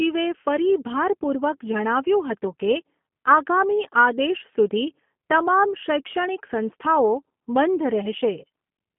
ફરી ભારપૂર્વક જણાવ્યુંં હતું કે આગામી આદેશ સુધી તમામ શૈક્ષણિક સંસ્થઆઓ બંધ રહેશે.